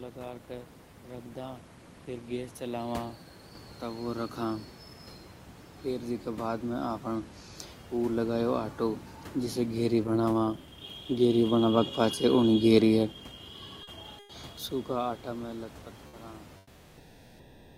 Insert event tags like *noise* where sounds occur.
लगा के रख दा। फेर गैस छलावा *noise* और तव्वों रख दा, फेर जीके बाद में ऊ लगायो आटा से घेरी बनावा। फेर घेरी ये सुक्का चुन में लतपथ करा।